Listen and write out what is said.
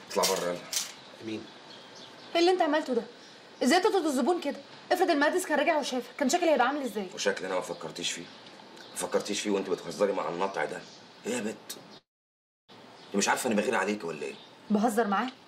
اطلع بره يلا امين ايه اللي انت عملته ده ازاي تطرد الزبون كده افرض المهندس كان راجع وشافك كان شكلي هيبقى عامل ازاي وشكلي انا ما فكرتيش فيه ما فكرتيش فيه وانت بتهزري مع النطع ده ايه يا بت انت مش عارفه انا بغير عليك ولا ايه بهزر معاه